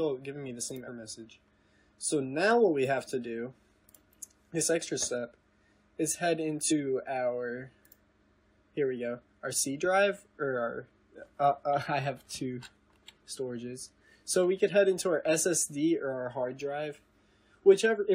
still giving me the same error message. So now what we have to do, this extra step, is head into our, here we go, our C drive or our, uh, uh, I have two storages. So we could head into our SSD or our hard drive, whichever, it